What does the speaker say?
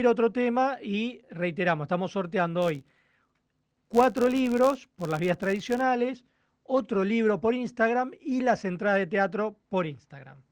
otro tema y reiteramos, estamos sorteando hoy cuatro libros por las vías tradicionales, otro libro por Instagram y las entradas de teatro por Instagram.